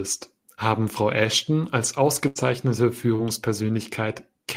haben Frau Ashton als ausgezeichnete Führungspersönlichkeit